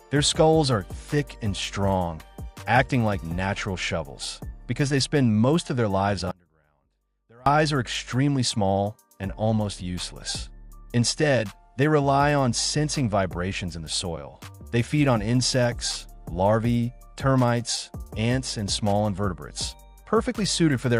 Their skulls are thick and strong, acting like natural shovels. Because they spend most of their lives eyes are extremely small and almost useless. Instead, they rely on sensing vibrations in the soil. They feed on insects, larvae, termites, ants, and small invertebrates. Perfectly suited for their